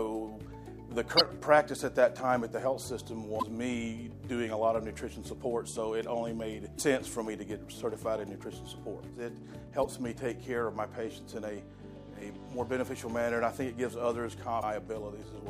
So the current practice at that time at the health system was me doing a lot of nutrition support, so it only made sense for me to get certified in nutrition support. It helps me take care of my patients in a, a more beneficial manner, and I think it gives others confidence my abilities as